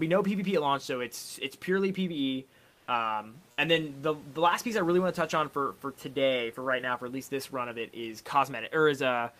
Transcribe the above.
be no PvP at launch, so it's it's purely PVE. Um, and then the the last piece I really want to touch on for for today, for right now, for at least this run of it is cosmetic or is uh